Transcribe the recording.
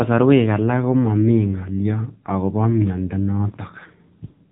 Eng'kasarwek alak ko mami ng'alyo akopo miondo notok